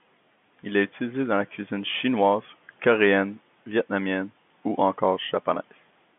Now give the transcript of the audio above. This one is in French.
Il est utilisé dans la cuisine chinoise, coréenne, vietnamienne ou encore japonaise.